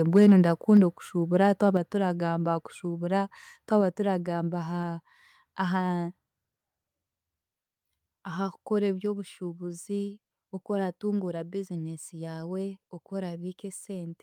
mbwenu ndakunda okushuubura twaba turagamba aha kushuubura, twaba turagaba aha- aha- ahaakukora eby'obushuubuzi, okworatunguura business yaawe, okworabiika esente,